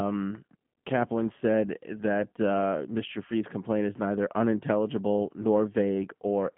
Um, Kaplan said that uh, Mr. Free's complaint is neither unintelligible nor vague or